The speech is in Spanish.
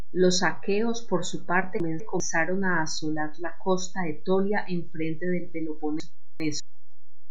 Los aqueos por su parte comenzaron a asolar la costa etolia enfrente del Peloponeso.